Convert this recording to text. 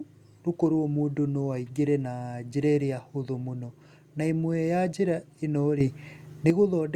rũkorwo mũndũ no aingĩre na njĩra ĩrĩa hũthũ mũno. Na ĩmwe ya njĩra ĩno nĩ gũthondeka